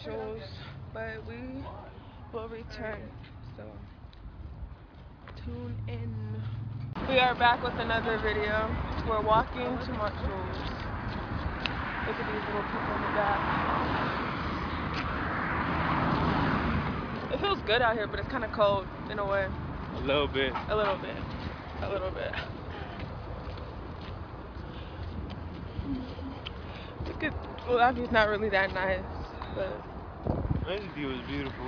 Marshall's, but we will return. So tune in. We are back with another video. We're walking to Marshall's. Look at these little people in the back. It feels good out here, but it's kind of cold in a way. A little bit. A little bit. A little bit that view's not really that nice, but. This view is beautiful.